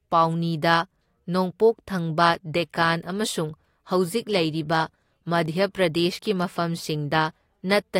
ꯄꯥꯎꯅꯤꯗ ꯅꯣꯡꯄꯣꯛ ꯊꯪꯕ ꯗꯦꯛꯀꯥꯟ ꯑꯃꯁꯨꯡ ꯍꯧꯖꯤꯛ ꯂꯩꯔꯤꯕ ꯃꯙ꯭ꯌ ꯄ꯭ꯔꯗꯦꯁꯀꯤ ꯃꯐꯝꯁꯤꯡꯗ